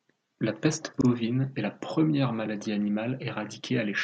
La peste bovine est la première maladie animale éradiquée à l'échelle